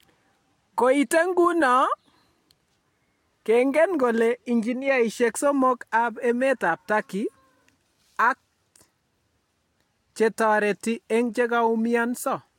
Koitee nguno, keengen kole injiniaisiek somok ap emet ap turkey ak chetooreti aeng' chekogoumianso